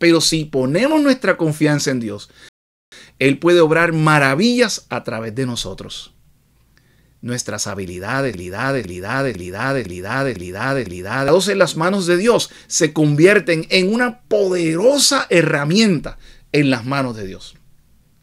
pero si ponemos nuestra confianza en Dios, Él puede obrar maravillas a través de nosotros. Nuestras habilidades, entregados en las manos de Dios se convierten en una poderosa herramienta en las manos de Dios.